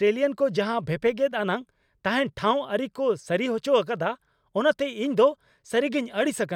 Australian ᱠᱚ ᱡᱟᱦᱟᱸ ᱵᱷᱮᱯᱮᱜᱮᱫ ᱟᱱᱟᱜ ᱛᱟᱦᱮᱱ ᱴᱷᱟᱶ ᱟᱹᱨᱤ ᱠᱚ ᱥᱟᱹᱨᱤᱦᱚᱪᱚ ᱟᱠᱟᱫᱟ ᱚᱱᱟᱛᱮ ᱤᱧᱫᱚ ᱥᱟᱹᱨᱤᱜᱤᱧ ᱟᱹᱲᱤᱥ